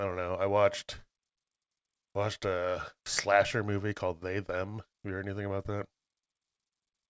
don't know. I watched watched a slasher movie called They Them. You heard anything about that?